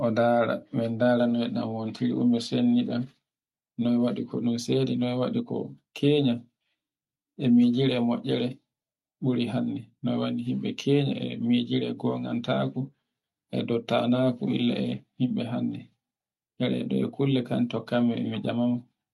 dara, mo ndara noy un wontiri, noy waɗi ko kenya, e minjira e me ira e maiire ɓuri hande, noy woni yimɓe kenna e ngonnan taako e ndotta naako yimɓe hannde.